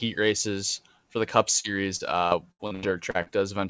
heat races for the Cup Series uh, when the dirt track does eventually